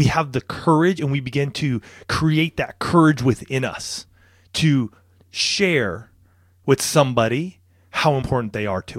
have the courage and we begin to create that courage within us to share with somebody how important they are to